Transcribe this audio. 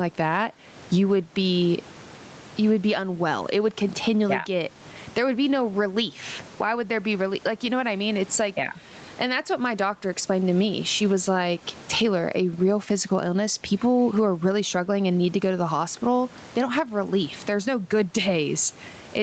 like that, you would be you would be unwell. It would continually yeah. get there would be no relief. Why would there be relief? Like you know what I mean? It's like yeah. And that's what my doctor explained to me. She was like, "Taylor, a real physical illness, people who are really struggling and need to go to the hospital, they don't have relief. There's no good days